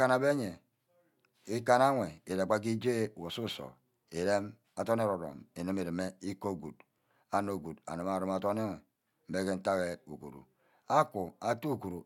kaname íyea. íkanna ewe íre-gbe ke íj́e osu-su írem adorn erome-rome îreme ke iku good. anor good akiba arome adorn enwe ímeghe ntagha uguru. aku atteh uguru